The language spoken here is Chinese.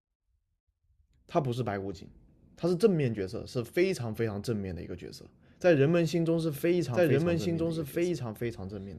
他不是白骨精，他是正面角色，是非常非常正面的一个角色，在人们心中是非常非常正面的一个角色。